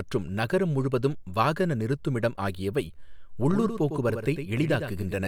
மற்றும் நகரம் முழுவதும் வாகன நிறுத்துமிடம் ஆகியவை உள்ளூர் போக்குவரத்தை எளிதாக்குகின்றன.